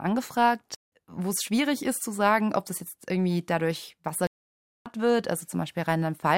angefragt, wo es schwierig ist zu sagen, ob das jetzt irgendwie dadurch Wasser wird. Also zum Beispiel Rheinland-Pfalz